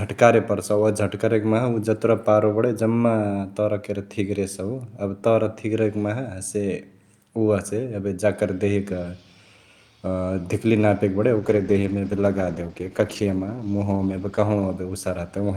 झट्करे परसउ अ झट्करैक माहा उ जतुरा पारो बडै उ जम्मा तर केरे थिग्रेसउ । एबे तर थिग्रईक माहा हसे उ हसे एबे जाकर देहियाक धिकली नापेके बडई ओकरे देहियामा एबे लगादेओके कखियामा, मुहावामा एबे कह्ँवा एबे उसार हतई